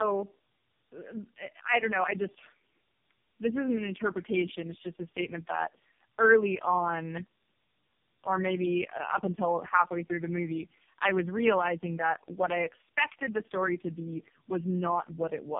so i don't know i just this isn't an interpretation, it's just a statement that early on or maybe uh, up until halfway through the movie, I was realizing that what I expected the story to be was not what it